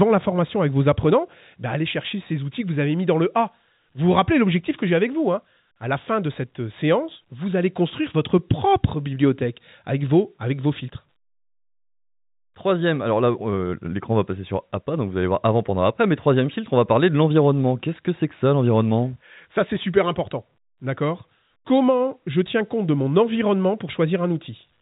la formation avec vos apprenants, ben, allez chercher ces outils que vous avez mis dans le A. Vous vous rappelez l'objectif que j'ai avec vous. Hein. à la fin de cette euh, séance, vous allez construire votre propre bibliothèque avec vos, filtres. Troisième, alors là, euh, l'écran va passer sur APA, donc vous allez voir avant, pendant, après. Mais troisième filtre, on va parler de l'environnement. Qu'est-ce que c'est que ça, l'environnement Ça, c'est super important. D'accord Comment je tiens compte de mon environnement pour choisir un outil